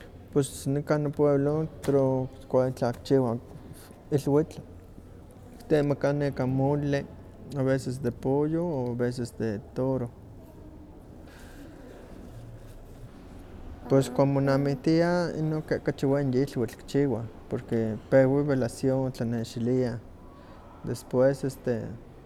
Pues nikan nopueblo kuak itlah kichiwah ilwiltl kitemaka mole a veces de pollo, o a veces de toro. Pues kuan monamiktia inon kachi wenyi ilwitl kichiwa porque pewa y velación tlanexiliah, después este